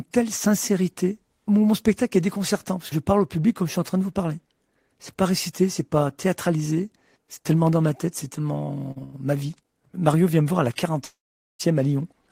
telle sincérité. Mon, spectacle est déconcertant, parce que je parle au public comme je suis en train de vous parler. C'est pas récité, c'est pas théâtralisé, c'est tellement dans ma tête, c'est tellement ma vie. Mario vient me voir à la 40e à Lyon.